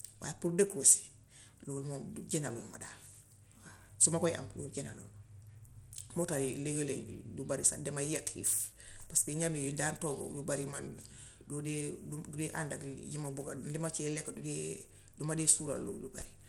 waaw pour dëkk si. Loolu moom gënaluma daal. Su ma koy am gënaluma. Moo tax leegi-lee yu bari sax damay yëg xiif paska ñam yiñ daa toggu yu bari man du dee du dee ànd ak yi ma bugga. Li ma ciy lekk du dee duma dee suural lu bari.